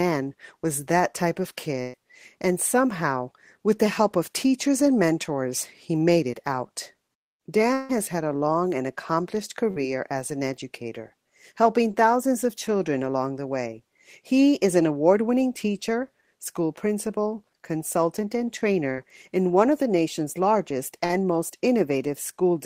Dan was that type of kid, and somehow, with the help of teachers and mentors, he made it out. Dan has had a long and accomplished career as an educator, helping thousands of children along the way. He is an award winning teacher, school principal, consultant and trainer in one of the nation's largest and most innovative school